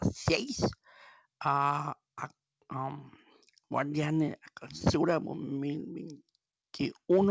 6, a, uh, um, Guardianes 2021